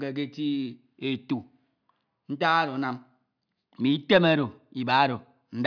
ke eti etu. ntak oro anam mme item oro iba oro ndaha